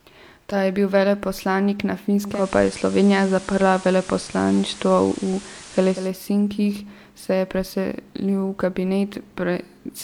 Ta je bil veleposlanik na Finskem, ko pa je Slovenija zaprla veleposlaništvo v Helsinkih, se je preselil v kabinet predsednika